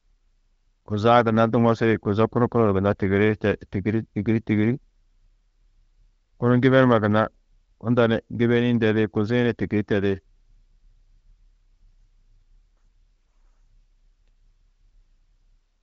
kuzo a gunna nduŋosi, kuzo kunu, kunu du gunna tigiri, te, tigirî, tigirî, tigirî kunu gibanuma gunna unda ni gibenîĩ ndedi, kuzi-ĩ ni tigirî tedi.